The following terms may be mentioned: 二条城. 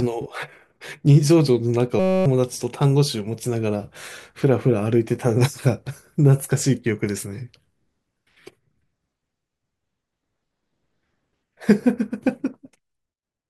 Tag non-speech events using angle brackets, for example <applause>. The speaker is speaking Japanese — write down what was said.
の、<laughs> 二条城の中友達と単語集を持ちながら、ふらふら歩いてたのが <laughs> 懐かしい記憶ですね。<laughs>